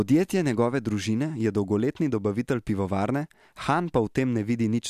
Podjetje njegove družine je dolgoletni dobavitelj pivovarne, Han pa v tem ne vidi nič